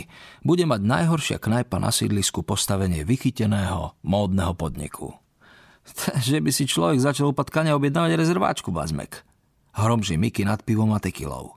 bude mať najhoršia knajpa na sídlisku postavenie vychyteného, módneho podniku. Takže by si človek začal upatkane objednávať rezerváčku, Bazmek. Hromží Miky nad pivom a tekilou.